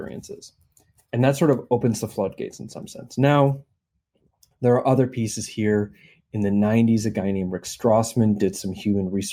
experiences, and that sort of opens the floodgates in some sense. Now, there are other pieces here. In the 90s, a guy named Rick Strassman did some human